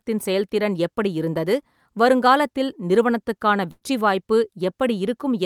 செயல்திறன் எப்படி இருந்தது, வருங்காலத்தில் நிறுவனத்துக்கான வெற்றி வாய்ப்பு எப்படி இருக்கும்